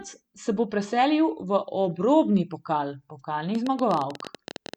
se bo preselil v obrobni pokal pokalnih zmagovalk.